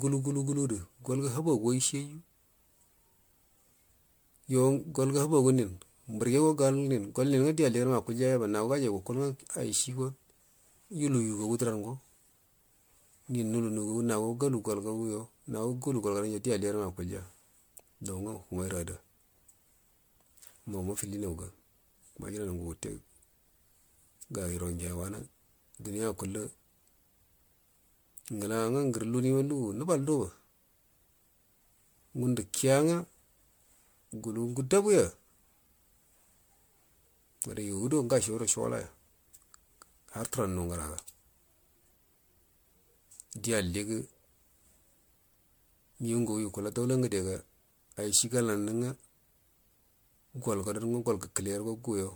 galu galudu golgu habagu wai shiyayu go golgu habagu uiu mbirgego gol uiu gol uin uga di alliganma akullyaba nago gajar gukul ug eushigo yula yu gagu durango nin nidu nugagu nago gata gol gagu mago galu gol gada wo di alliganma akilya dan nga wamairu ada mau mafilinanga majinanan nga gute gairo nga wabu duniya akillu ngla nga ngaru lunima lugit nubal aloba ngandu kiya nga gala ugu daluya re yudo ugashodo shugoloya harturannu ngraga do elligu migau ngagu gukala daula ngudega aishi golanunu nga gol gadan nga gol gəkəlero guyo